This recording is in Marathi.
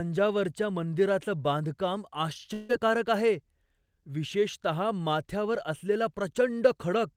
तंजावरच्या मंदिराचं बांधकाम आश्चर्यकारक आहे, विशेषतः माथ्यावर असलेला प्रचंड खडक.